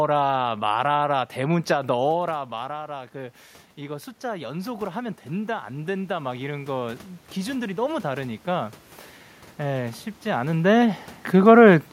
넣어라 말아라 대문자 넣어라 말아라 그 이거 숫자 연속으로 하면 된다 안 된다 막 이런 거 기준들이 너무 다르니까 에 예, 쉽지 않은데 그거를